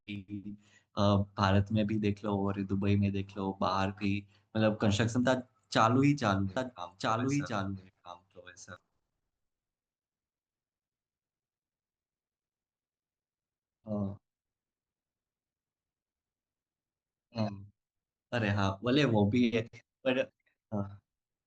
अ, भारत में भी देख लो और दुबई में देख लो बाहर भी मतलब कंस्ट्रक्शन का चालू ही चालू है काम तो ऐसा हाँ, हाँ, अरे हाँ बोले वो भी है पर हाँ,